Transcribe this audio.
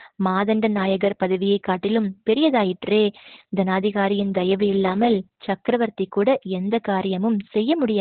மாதண்ட நாயகர் பதவியை காட்டிலும் பெரியதாயிற்றே தனாதிகாரியின் தயவு இல்லாமல் சக்கரவர்த்தி கூட எந்த காரியமும் செய்ய